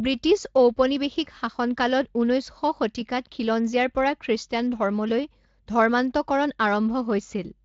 British ঔপনিৱেশিক শাসনকালত ঊনৈছ শ শতিকাত খিলঞ্জীয়াৰ পৰা খ্ৰীষ্টান ধৰ্মলৈ ধৰ্মান্তৰকৰণ আৰম্ভ হৈছিল।